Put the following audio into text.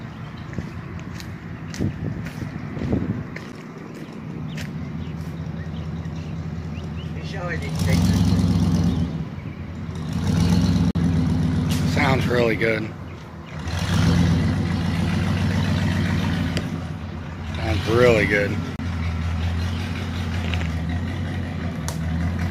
Sounds really good. Sounds really good.